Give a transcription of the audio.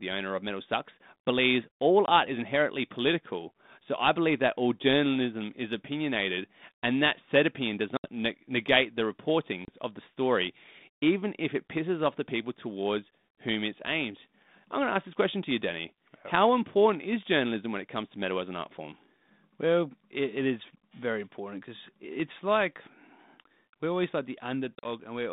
the owner of Metal Sucks, believes all art is inherently political, so I believe that all journalism is opinionated, and that said opinion does not ne- negate the reportings of the story, even if it pisses off the people towards whom it's aimed. I'm going to ask this question to you, Danny. How important is journalism when it comes to metal as an art form? Well, it, it is very important because it's like we're always like the underdog and we're